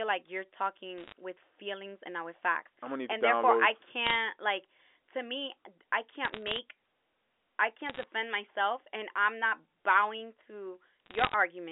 like you're talking with feelings and not with facts and therefore download. i can't like to me i can't make i can't defend myself and i'm not bowing to your argument